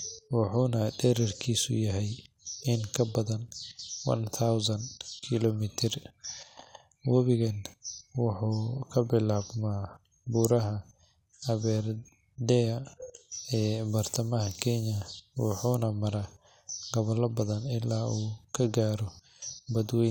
wuxuuna dhererkiisu yahay in ka badan one thousand kiiloomitir. Webigan wuxuu ka bilaabmaa buuraha Aberdare ee bartamaha Kenya wuxuuna maraa gobollo badan ilaa uu ka gaaro Badweynta